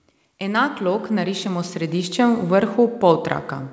Enak lok narišemo s središčem v vrhu poltraka.